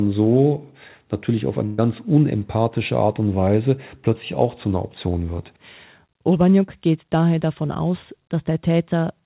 so natürlich auf eine ganz unempathische Art und Weise plötzlich auch zu einer Option wird. Urbaniuk geht daher davon aus, dass der Täter